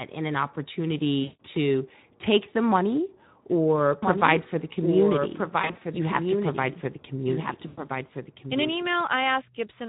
in an opportunity to take the money or provide for the community, you have to provide for the community. In an email, I asked Gibson